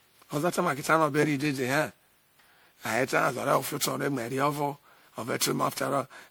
o̱za te make ta no abe re ho aye te nya o̱ve̱ wo fio oto̱ ove mu e̱re o̱ve̱ ta no